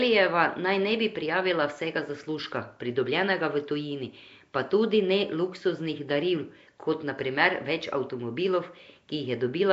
naj ne bi prijavila vsega zaslužka, pridobljenega v tujini, pa tudi ne luksuznih daril, kot na primer več avtomobilov, ki jih je dobila